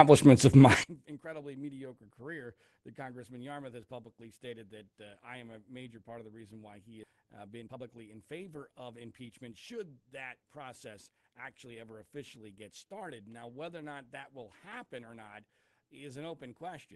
accomplishments of my incredibly mediocre career that Congressman Yarmuth has publicly stated that uh, I am a major part of the reason why he has uh, been publicly in favor of impeachment should that process actually ever officially get started. Now, whether or not that will happen or not is an open question.